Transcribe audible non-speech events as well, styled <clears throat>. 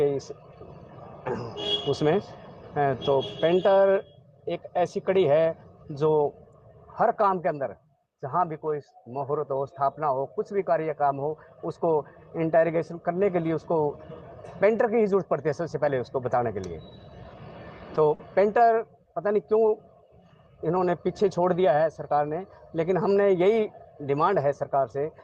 के इस <clears throat> उसमें तो पेंटर एक ऐसी कड़ी है जो हर काम के अंदर जहाँ भी कोई मुहूर्त हो स्थापना हो कुछ भी कार्य काम हो उसको इंटेरिगेशन करने के लिए उसको पेंटर की ही जरूरत पड़ती है सबसे पहले उसको बताने के लिए तो पेंटर पता नहीं क्यों इन्होंने पीछे छोड़ दिया है सरकार ने लेकिन हमने यही डिमांड है सरकार से